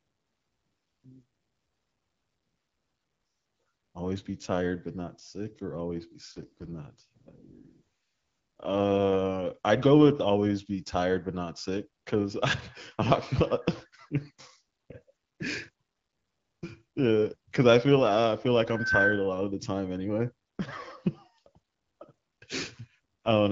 always be tired but not sick or always be sick but not tired? Uh, I'd go with always be tired but not sick because I, I feel yeah because I feel I feel like I'm tired a lot of the time anyway. I don't